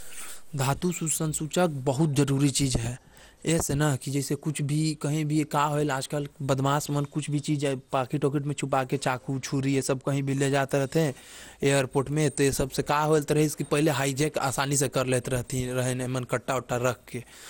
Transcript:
धातु संसूचक अपन लगे राडार अउ सेंसर के मदद